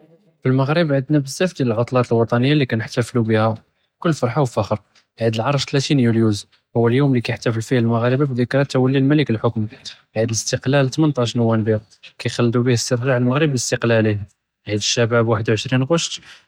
פי אלמגרב ענדנא בזאף דיאל אלעטלאת אלוטניה אללי כנתח'פלו ביהא، בכל פרחה ו פכר، האד אלערש תלאתין יוליוז، הו אליום אללי כיחתאפל פיה אלמגריבה בדכרי תולי אלמלכ אלחכמ، האד אלסתקלאל תמנטאש נובמבר، כיכלדו ביה אסתרג'אע אלמגרב לאסתקלאלה, עיד אלשבאב ואחד ו עשרין ע'ושת,